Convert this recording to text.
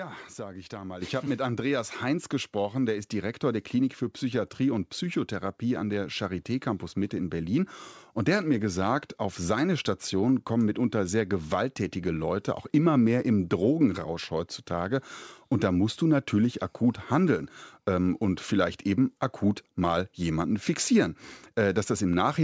sage ich da mal. Ich habe mit Andreas Heinz gesprochen, der ist Direktor der Klinik für Psychiatrie und Psychotherapie an der Charité Campus Mitte in Berlin und der hat mir gesagt, auf seine Station kommen mitunter sehr gewalttätige Leute, auch immer mehr im Drogenrausch heutzutage. Und da musst du natürlich akut handeln ähm, und vielleicht eben akut mal jemanden fixieren. Äh, dass das im Nachhinein